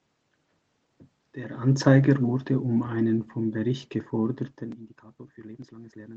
Der Anzeiger wurde um einen vom Bericht geforderten Indikator für lebenslanges Lernen